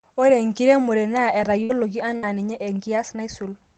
ore enkiremore naa etayioloki anaa ninye enkias naisul